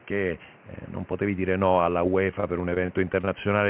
perché eh, non potevi dire no alla UEFA per un evento internazionale